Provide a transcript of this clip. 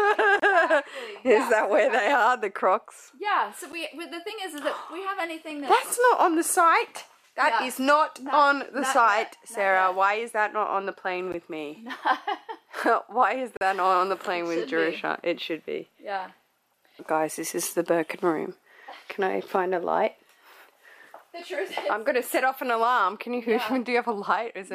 exactly. is yeah, that where exactly. they are? The Crocs? Yeah. So we, the thing is, is that we have anything that's, that's not on the site. That yeah. is not, not, on the not site, yet, Sarah. Why is that not on the plane with me? Why is that not on the plane with Jerusha? It should be. Yeah. Guys, this is the Birkin room. Can I find a light? The truth is, I'm going to set off an alarm. Can you? Yeah. Do you have a light? Is there